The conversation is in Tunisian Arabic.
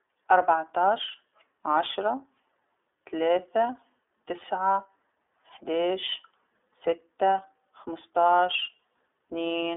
أرباطاعش، عشره، تلاثة، تسعه، حداعش، سته، خمسطاعش، تنين،